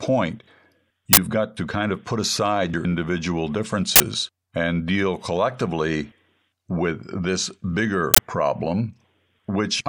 point, you've got to kind of put aside your individual differences and deal collectively with this bigger problem which